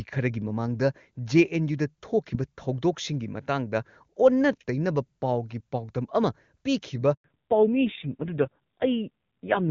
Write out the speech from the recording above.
ꯈꯔꯒꯤ ꯃꯃꯥꯡꯗ J. N. U. ꯗ ꯊꯣꯛꯈꯤꯕ ꯊꯧꯗꯣꯛꯁꯤꯡꯒꯤ ꯃꯇꯥꯡꯗ ꯑꯣꯟꯅ-ꯇꯩꯅꯕ ꯄꯥꯎꯒꯤ ꯄꯥꯎꯗꯝ ꯑꯃ ꯄꯤꯈꯤꯕ ꯄꯥꯎꯃꯤꯁꯤꯡ ꯑꯗꯨꯗ ꯑꯩ ꯌꯥꯝꯅ